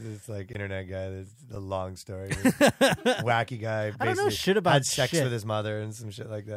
this like internet guy. It's the long story. wacky guy. I don't know shit about had sex shit. with his mother and some shit like